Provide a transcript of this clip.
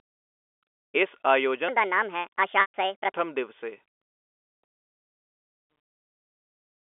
ਇਸ ਆਯੋਜਨ ਦਾ ਨਾਮ ਹੈ ਆਸ਼ਾੜਸਯ ਪ੍ਰਥਮ ਦਿਵਸੇ।